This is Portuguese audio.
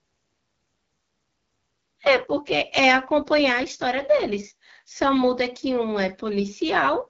É, porque é acompanhar a história deles. Só muda que um é policial